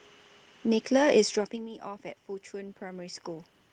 Nicola IS dropping Me off At Fuchun Primary School